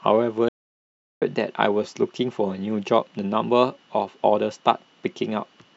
however that I was looking for A new job the number of orders started picking up